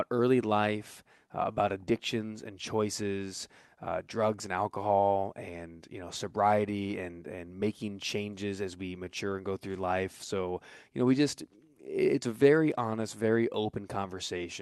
early life uh, about addictions and choices uh, drugs and alcohol and you know sobriety and and making changes as we mature and go through life so you know we just it's a very honest very open conversation